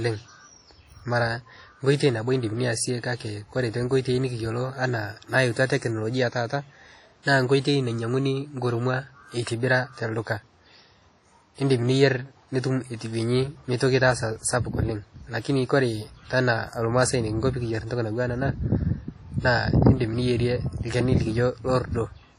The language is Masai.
oleng' mara nkoitoi nabo idim niase kake kore tenkoitoi nikiyuolo ana nayeutwa teknolojia taata naa nkoitoi nanyeng'uni nkurumwa eitibira te lduka, idim niyier nitum etiwenyi meitoki itaasa sapuk oleng' lakini kore tana lmaasai nikinko piikiyier ntoki natuwaa ana naa idim niyiere lkeni likijo lordo